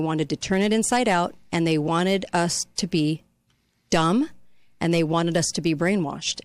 wanted to turn it inside out, and they wanted us to be dumb and they wanted us to be brainwashed.